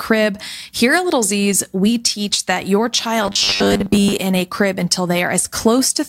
crib. Here at Little Z's, we teach that your child should be in a crib until they are as close to